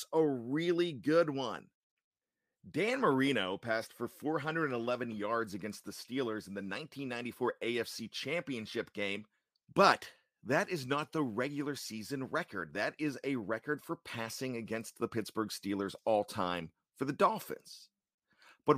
a really good one. Dan Marino passed for 411 yards against the Steelers in the 1994 AFC Championship game, but that is not the regular season record. That is a record for passing against the Pittsburgh Steelers all time for the Dolphins. But